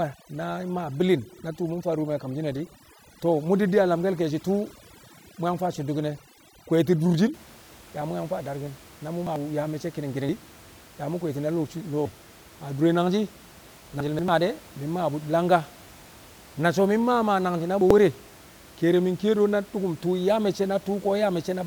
na maa bi̱li̱ing na tu̱u̱ mu̱ faa dure mo̱ a kamshɪn to̱o̱ mu̱ di̱kki̱n a lamke̱l ke̱e̱shi̱ tụu̱ mu̱ yang faa cuddukin e̱ kwe̱e̱ti̱ durshi̱n yaa mu̱ yang faa dakkin na mu̱ bu̱ yaa me̱cce̱ kidi kidin yaa mu̱ kwe̱e̱ti̱ na lo̱o̱ shuule lo̱o̱ adure nangji̱. de̱, mi̱ maa langka na so̱ mi̱ ma maa nangji̱ na ke̱re̱ mɪ kiye de̱ wu̱ na dukum tu̱u̱ nyaa me̱cce̱ na tu̱u̱ ko̱ yaa me̱cce̱ na